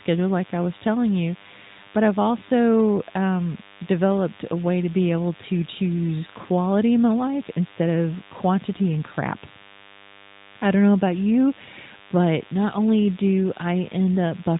schedule, like I was telling you. But I've also um, developed a way to be able to choose quality in my life instead of quantity and crap. I don't know about you, but not only do I end up